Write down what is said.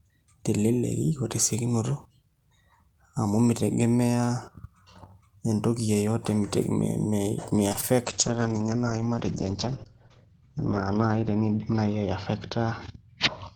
teleleki o tesiokinoto amu mitegemea entoki yeyote mi a ffect ata ninye naai matejo enchan enaa naai teniidim aiffecta